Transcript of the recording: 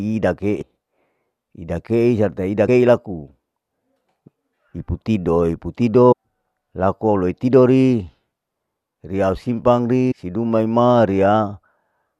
iida keei, ida keei serta ida keei laku, iputido, iputido laku au loi tidori riya isimpan ri, siduma imaa riya,